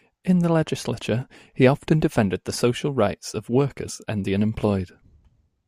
In the legislature, he often defended the social rights of workers and the unemployed.